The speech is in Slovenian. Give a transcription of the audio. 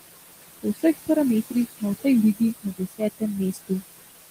Po vseh parametrih smo v tej ligi na desetem mestu.